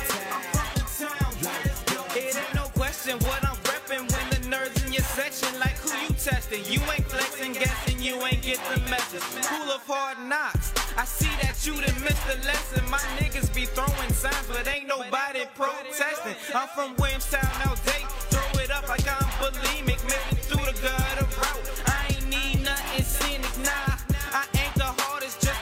section like who you testing. You ain't flexing, guessing, you ain't get the message. Cool of hard knocks. I see that you done missed the lesson. My niggas be throwing signs, but ain't nobody protesting. I'm from Williamstown, now Throw it up like I'm bulimic. Made through the gutter route.